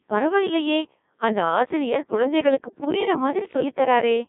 பரவாயில்லையே அந்த ஆசிரியர் குழந்தைகளுக்கு புரியிற மாதிரி சொல்லித்தராரே!